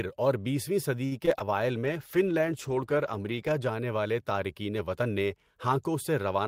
اور بیسویں صدی کے اوائل میں فن لینڈ چھوڑ کر امریکہ جانے والے تارکین وطن نے ہانکو سے روانہ